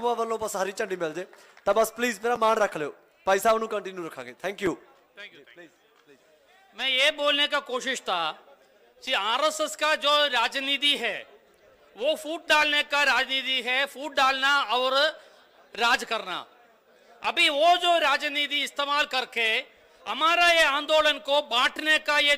ਆਗੂਆਂ ਵੱਲੋਂ ਬਸ ਹਰੀ ਝੰਡੀ ਮਿਲ ਜੇ ਤਾਂ ਬਸ ਪਲੀਜ਼ ਮੇਰਾ ਮਾਣ ਰੱਖ ਲਿਓ ਭਾਈ ਸਾਹਿਬ ਨੂੰ ਕੰਟੀਨਿਊ ਰੱਖਾਂਗੇ thank you thank you please मैं ये बोलने का कोशिश था कि आरएसएस का जो राजनीति है वो फूट डालने का राजनीति है फूट डालना और राज करना अभी वो जो राजनीति इस्तेमाल करके हमारा ये आंदोलन को बांटने का ये